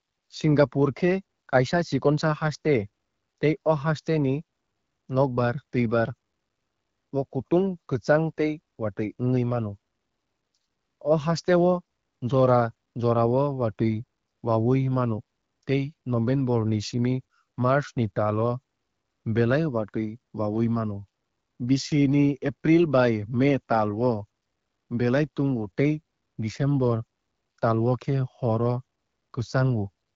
Singapore khe kaisa chikonsa haste tei o haste ni nokbar twuibar o kutung kwchang tei watui wngwui mano. O haste o jora jora o watui wawui mano tei november ni simi march ni tal o belai watui wawui mano. Bisini april bai may tal o belai tungo tei december tal o khe hor o kwchango.